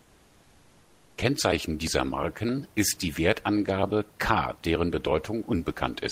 Kennzeichen dieser Marken ist die Wertangabe "k", deren Bedeutung unbekannt